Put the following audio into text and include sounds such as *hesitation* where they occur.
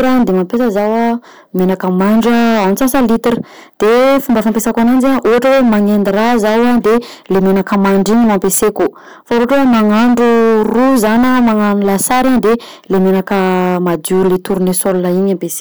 a de mampiasa zaho a menaka mandry an antsasa-litre, de fomba fampiasako ananjy a, ohatra hoe manendy raha zaho a de menaka mandry ampiasaiko de menaka mandry ampiasaiko, fa raha ohatra hoe magn-handro ro zaho na magnano lasary a de le menaka *hesitation* madio le tournesol igny